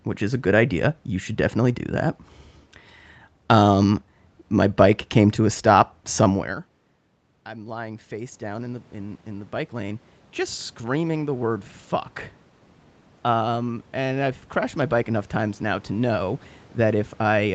which is a good idea. You should definitely do that. Um, my bike came to a stop somewhere. I'm lying face down in the in, in the bike lane, just screaming the word fuck. Um, and I've crashed my bike enough times now to know that if I uh,